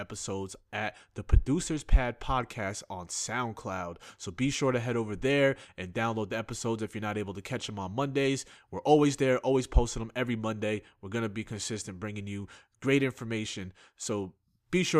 episodes at the Producers Pad Podcast on SoundCloud. So be sure to head over there and download the episodes if you're not able to catch them on Mondays. We're always there, always posting them every Monday. We're going to be consistent bringing you great information. So be sure